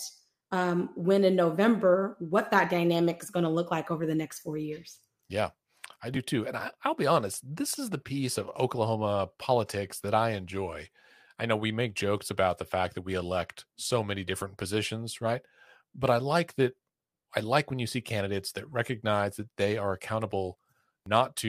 um, when in November, what that dynamic is going to look like over the next four years. Yeah, I do too. And I, I'll be honest, this is the piece of Oklahoma politics that I enjoy. I know we make jokes about the fact that we elect so many different positions, right? But I like that. I like when you see candidates that recognize that they are accountable not